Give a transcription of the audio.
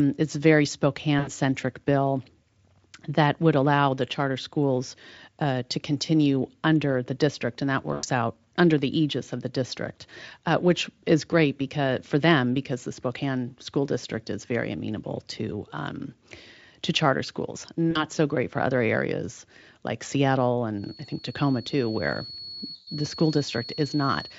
is a very Spokane centric bill that would allow the charter schools uh, to continue under the district, and that works out under the aegis of the district, uh, which is great because for them because the Spokane school district is very amenable to um, to charter schools. Not so great for other areas like Seattle and I think Tacoma too, where the school district is not.